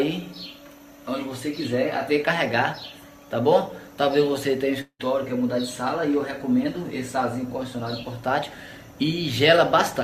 aí onde você quiser até carregar, tá bom? Talvez você tenha um escritório, quer mudar de sala e eu recomendo esse asinho condicionado portátil e gela bastante,